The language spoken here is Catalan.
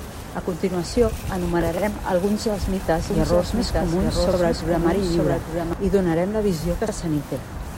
A continuació enumerarem alguns dels mites i errors més comuns sobre el programari lliure i donarem la visió que se n'hi té.